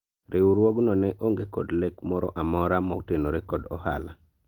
riwruogno ne onge kod lek moro amora motenore kod ohala